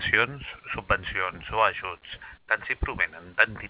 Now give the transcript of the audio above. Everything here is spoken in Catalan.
donacions, subvencions o ajuts, tant si provenen d'entitats